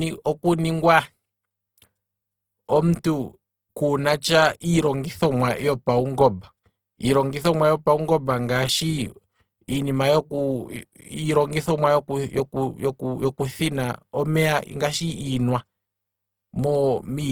oku ningwa omuntu kunatsha iilongithomwa yopawungomba, iilongithomwa yopawungomba ngaashi iinima yoku, iilongithomwa yoku yoku yokuthina omeya ngaashi iinwa